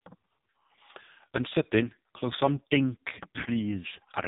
Yn sydyn, clywsom dinc prudd ar